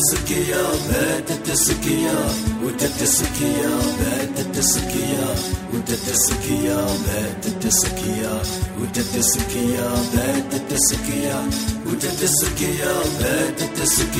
السكية باتت السكية وتد السكية باتت السكية وتد السكية باتت السكية وتد السكية باتت السكية وتد السكية باتت السكية